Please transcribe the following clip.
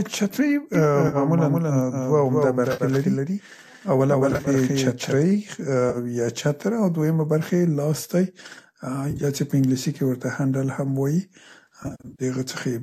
چترۍ معمولاً دوه عمده برخې لري، اوله برخه یې چترۍ یا چتر او دوهمه برخه یې لاستی یا څې په انګلیسي کې ورته هنډل هم وايي، د هغه څخه